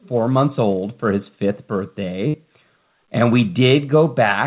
four months old for his fifth birthday. And we did go back